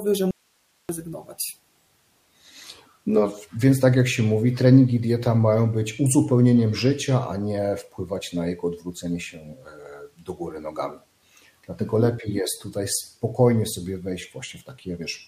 że rezygnować. No, więc tak jak się mówi, trening i dieta mają być uzupełnieniem życia, a nie wpływać na jego odwrócenie się e, do góry nogami. Dlatego lepiej jest tutaj spokojnie sobie wejść właśnie w takie, wiesz,